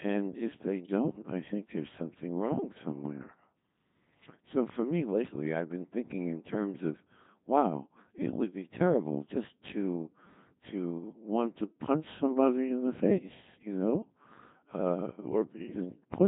And if they don't, I think there's something wrong somewhere. So for me lately, I've been thinking in terms of, wow, it would be terrible just to to want to punch somebody in the face, you know, uh, or even push